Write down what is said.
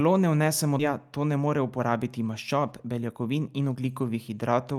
telo ne vnesemo to ne more uporabiti maščob, beljakovin in ogljikovih hidratov,